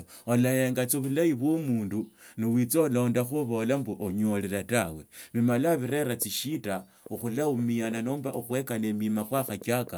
olahenga obulahi bwa omundu witsa alandakho ubola mbu onyorire tawe bimala birere tsishida okhulaumanga nomba okhuekana emima kawachiaka